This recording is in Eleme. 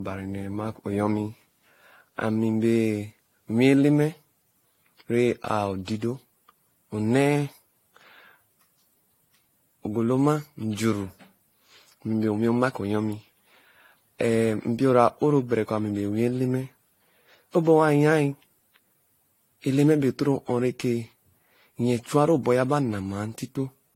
obarine mark onyonmi. Ami bɛ onwi Eleme rɛ’a ofido. onne. ogoloma, Njuru. Ami bɛ onei Mark Onyonmi. Eh, mpiorã ã-ró gbãrɛ kɔ mɛ ami mbɛ onwi Eleme. Ebo wayai Eleme bɛ otoro ɔ’ɔ rɛkɛ nyɛ chuari ɔbɔ yaba nama